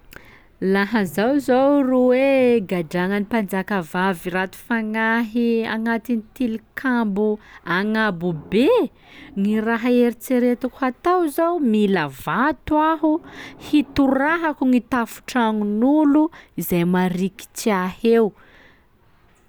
Laha zaho zao ro hoe gadragnan'ny mpanjakavavy raty fagnahy agnatin'ny tilikambo agnabo be, gny raha heritseretiko ho atao zao mila vato aho hitorahako gny tafon-tragnon'olo zay marikitsy ahy eo.